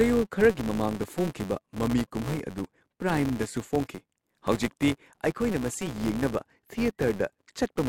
ꯆꯌꯣꯜ ꯈꯔꯒꯤ ꯃꯃꯥꯡꯗ ꯐꯣꯡꯈꯤꯕ ꯃꯃꯤ ꯀꯨꯝꯍꯩ ꯑꯗꯨ ꯄ꯭ꯔꯥꯏꯝꯗꯁꯨ ꯐꯣꯡꯈꯤ꯫ ꯍꯧꯖꯤꯛꯇꯤ ꯑꯩꯈꯣꯏꯅ ꯃꯁꯤ ꯌꯦꯡꯅꯕ ꯊꯤꯌꯦꯇꯔꯗ ꯆꯠꯄ